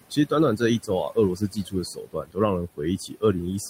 其实短短这一周啊，俄罗斯祭出的手段都让人回忆起二零一四年